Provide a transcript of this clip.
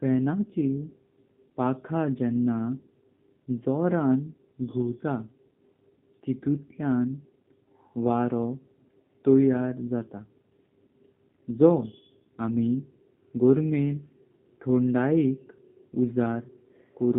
फाणाची फकः जेनां जोरान घुवता तीतूटल्यां वारो तोयार जातां। जो आमी गारमें थोंडाइक उजाड़